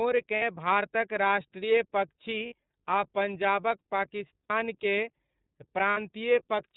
मोरकेँ भारतक राष्ट्रीय पक्षी आ पञ्जाबक पाकिस्तानके प्रान्तीय पक्षीक